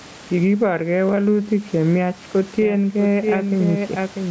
Kigobor gee walutik chemnyach kotien gee ak kenyisiek